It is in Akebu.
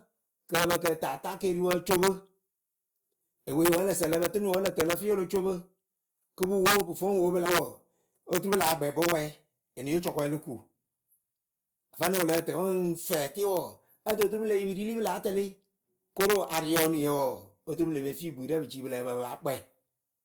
Kǝ pǝ kǝ taata keeriwǝ o co pɨ. Ewee wǝ ǝ lǝ sǝ ǝ lǝ pǝ tɨnɨ oo ǝ lǝ tǝlǝ fɨ o lo copɨ kɨ pɨ wo. pɨ foŋ wo pɨla wɔɔ, vǝnɨŋ wɨ lǝ́ǝ tɨ wɨ ŋ fɛɛtɩ wɔɔ otǝ oturu pɨle yi rili pɨ láa tɛlɩ koro ariɔniyǝ wɔɔ oturu pɨ le pe fi bwiirǝ pɨ ciwɨ pɨ lǝ́ǝ pǝ pɨ pa kpɛ